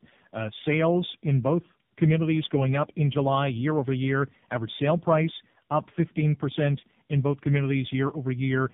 uh, sales in both communities going up in July year over year, average sale price up 15% in both communities year over year.